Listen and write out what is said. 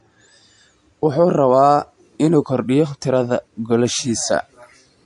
Wuxuu rabaa inuu kordhiyo tirada goolashiisa.